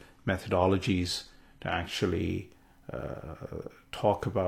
methodologies to actually uh, talk about